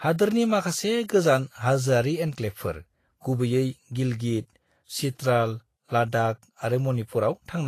हादोरनि माखासे गोजान हाजोआरि एनक्लेबफोर, गुबैयै गिलगित, चित्राल, लाद्दाख आरो मणिपुराव थांना